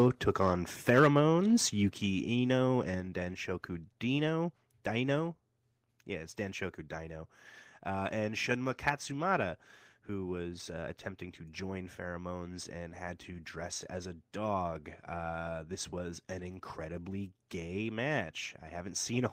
took on Pheromones, Yuki Iino, and Danshoku Dino. Dino? Yeah, it's Danshoku Dino. Uh, and Shunma Katsumata who was uh, attempting to join pheromones and had to dress as a dog. Uh, this was an incredibly gay match. I haven't seen a